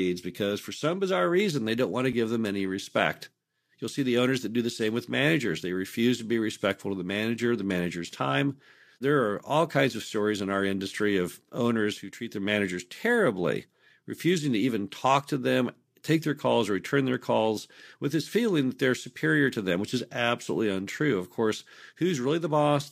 needs because for some bizarre reason they don't want to give them any respect. You'll see the owners that do the same with managers. They refuse to be respectful to the manager, the manager's time, there are all kinds of stories in our industry of owners who treat their managers terribly, refusing to even talk to them, take their calls, or return their calls with this feeling that they're superior to them, which is absolutely untrue. Of course, who's really the boss? The